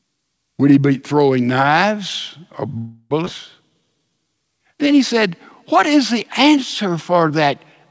Would he be throwing knives or bullets? Then he said, What is the answer for that,